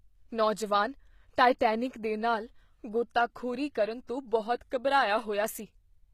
ਨੌਜਵਾਨ ਟਾਈਟੈਨਿਕ ਦੇ ਨਾਲਾਂ ਗੋਤਾਖੋਰੀ ਕਰਨ ਤੋਂ ਬਹੁਤ ਘਬਰਾਇਆ ਹੋਇਆ ਸੀ।